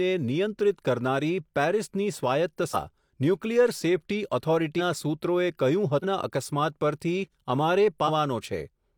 નિયંત્રિત કરનારી, પેરિસની સ્વાયત્ત ન્યુક્લિઅર સેફટી ઓથોરિટી, ના, સૂત્રોએ કહ્યું અકસ્માત પરથી, અમારે ભણવાનો છે.